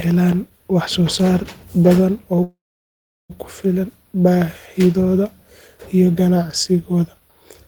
helaan wax-soo-saar badan oo ku filan baahidooda iyo ganacsigooda.